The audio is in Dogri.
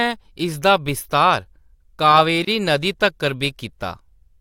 इसदा विस्तार कावेरी नदी तक्कर बी कीता।